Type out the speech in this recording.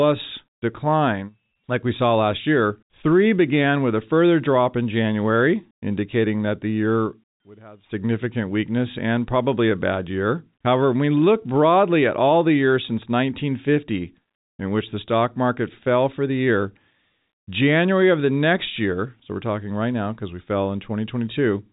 plus decline, like we saw last year, three began with a further drop in January, indicating that the year would have significant weakness and probably a bad year. However, when we look broadly at all the years since 1950, in which the stock market fell for the year, January of the next year, so we're talking right now because we fell in 2022,